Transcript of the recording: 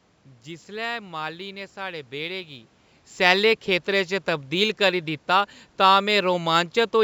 जिसलै माली ने साढ़े बेह्‌ड़े गी सैल्ले खेतरै च तब्दील करी दित्ता तां में रोमांचत